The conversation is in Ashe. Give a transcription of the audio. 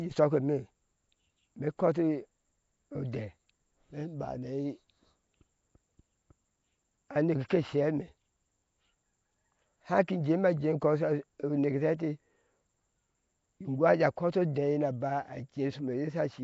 jii shokpe e ime mei kɔto odɛɛe in bana eai eneke ke shei ime haŋki je ma jekɔ a neke sha hɛɛ ati ingwia ajea a kɔto adeye na ba iye ashu unere eye sh shi